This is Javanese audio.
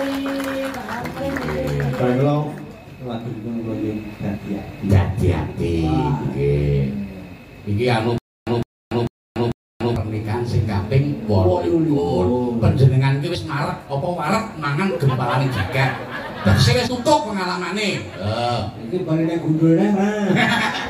Kalau lagu itu mulai dadi ati. Hati ati. Iki anu pernikahan sing kaping 28. Panjenengan ki wis marek apa warak mangan gemparane jagat. Terus wis tutup pengalamane. Heeh. Ah. Iki banene gundul neh, Mas.